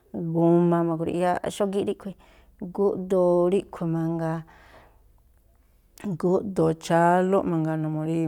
guma ma̱grui̱ꞌyáꞌ xógíꞌ ríꞌkhui̱. Gúꞌdoo ríꞌkhui̱ mangaa, gúꞌdoo chálóꞌ mangaa, numuu rí